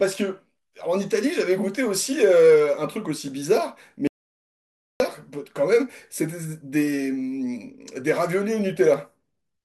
parce que en Italie, j'avais goûté aussi euh, un truc aussi bizarre, mais bizarre quand même, c'était des, hum, des raviolis au Nutella.